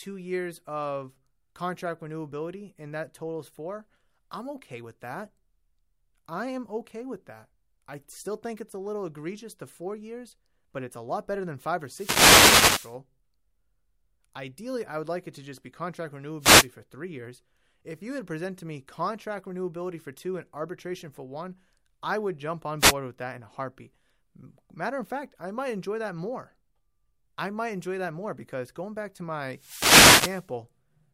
two years of contract renewability, and that totals four. I'm okay with that. I am okay with that. I still think it's a little egregious, the four years, but it's a lot better than five or six years of team control. Ideally, I would like it to just be contract renewability for three years. If you had presented to me contract renewability for two and arbitration for one, I would jump on board with that in a heartbeat. Matter of fact, I might enjoy that more. I might enjoy that more because going back to my example